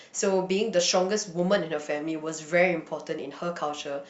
so being the strongest woman in a family was very important in her culture